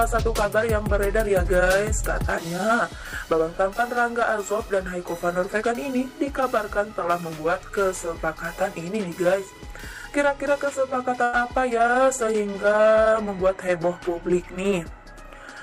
satu kabar yang beredar ya guys, katanya Babang Tampan Rangga Azob dan Haiko van der Vegan ini dikabarkan telah membuat kesepakatan ini nih guys Kira-kira kesepakatan apa ya sehingga membuat heboh publik nih?